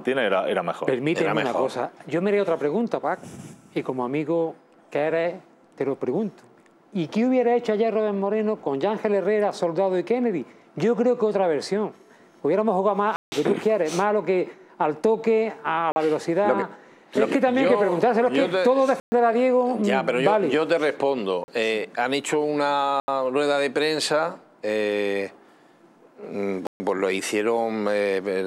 Martínez era, era mejor. Permíteme una cosa. Yo me haría otra pregunta, Paco. Y como amigo que eres, te lo pregunto. ¿Y qué hubiera hecho ayer Robert Moreno con Ángel Herrera, Soldado y Kennedy? Yo creo que otra versión. Hubiéramos jugado más que tú quieres, más a lo que, al toque, a la velocidad. es que, también hay que preguntárselo, que todo defender a Diego. Ya, mm, pero yo, te respondo. Eh, han hecho una rueda de prensa. Eh, mm, bueno, pues lo hicieron eh,